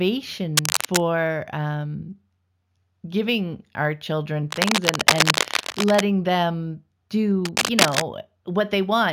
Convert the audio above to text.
motivation for um, giving our children things and and letting them do, you know, what they want.